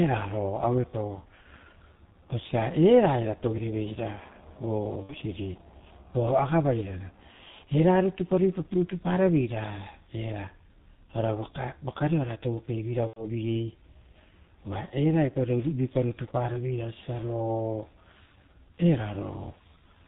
Era auto uva era era ira toureveira oisiri a gaveirara, era rutu pa ruipa rutu para veira vokare okare toupaiveira vigei ova era era irapa ruipa rutu para veira oiso osa roia